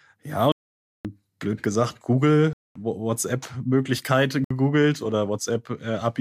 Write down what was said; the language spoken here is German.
Ja, blöd gesagt, Google, WhatsApp-Möglichkeit gegoogelt oder WhatsApp-API